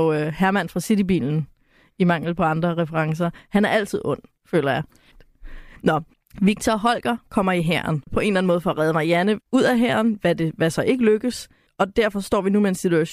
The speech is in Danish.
jo øh, hermand fra Citybilen, i mangel på andre referencer. Han er altid ond, føler jeg. Nå, Victor Holger kommer i herren på en eller anden måde for at redde Marianne ud af herren, hvad, det, hvad så ikke lykkes. Og derfor står vi nu med en situation,